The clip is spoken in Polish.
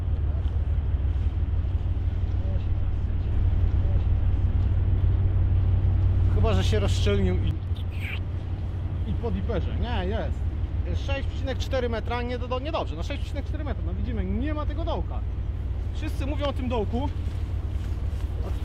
Chyba, że się rozszczelnił i, i po diperze. Nie, jest. 6,4 metra, nie, do, nie dobrze, no 6,4 metra, no widzimy, nie ma tego dołka. Wszyscy mówią o tym dołku. Od